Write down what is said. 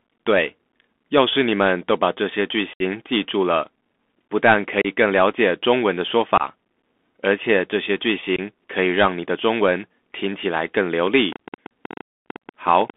对，要是你们都把这些句型记住了，不但可以更了解中文的说法，而且这些句型可以让你的中文听起来更流利。好，